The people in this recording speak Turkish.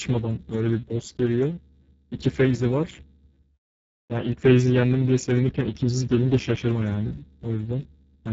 alışmadan öyle bir boss geliyor. İki phase'i var. Yani ilk phase'i yendim diye sevinirken ikincisi gelince şaşırma yani. O yüzden.